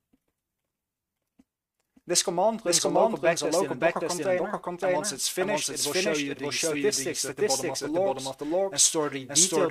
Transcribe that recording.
This command runs a local backtest in a Docker container, and once it's finished, it will show you the statistics at the bottom of the logs and store